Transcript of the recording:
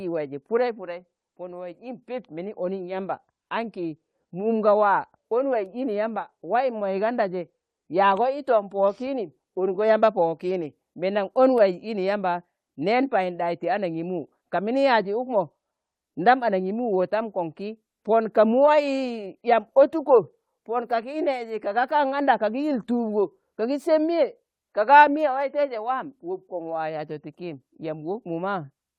waizi, Pudei Pudei pon waiz im pip mini oniṇ yamba, an ki mum ga waa, on wai ini yamba wayim moi ganda je yago yi toom po wokinim, ongo yamba po wokini mbendan on waiz ini yamba, neen payinɗayi ti anamgimu, ka mini yaji ukmo idam anangimu wotom kon ki pon ka muwai yamb utukko pon kagi neeji kaga kan ganda kagi yil tubgo, kagi seb miye ka ga miyewaiteje, wam wok kon wa yajo ti kim yam wokkmu ma.